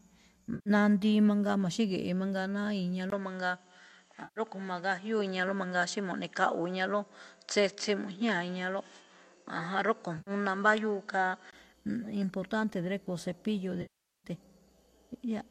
ma̱a̱-nandii mangaa ma̱xígi̱ꞌi̱ mangaa ná iñaló mangaa. Rúꞌkho̱ ma̱gajyúu iñaló mangaa xí mo̱ꞌne̱khaꞌwu̱u iñaló, tsetse mu̱jñáa iñalóꞌ. Aján, rúꞌkho̱ juun nambáyúu khaa, importante drégo̱o̱ cepillo